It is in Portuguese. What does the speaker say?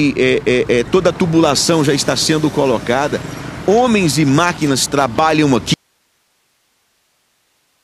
é, é, é toda a tubulação já está sendo colocada. Homens e máquinas trabalham aqui